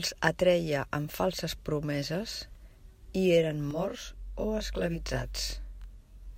atreia amb falses promeses, i eren morts o esclavitzats.